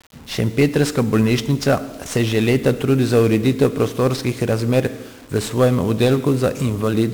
Šempetrska bolnišnica se že leta trudi za ureditev prostorskih razmer v svojem oddelku za invalidno